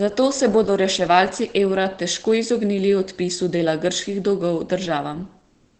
Zato se bodo reševalci evra težko izognili odpisu dela grških dolgov državam.